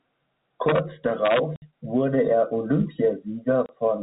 Kurz darauf wurde er Olympiasieger von